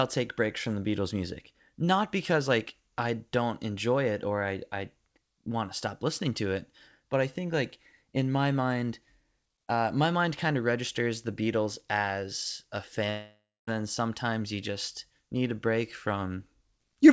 I'll take breaks from the Beatles music. Not because like I don't enjoy it or I I want to stop listening to it, but I think like in my mind uh, my mind kind of registers the Beatles as a family, then sometimes you just need a break from your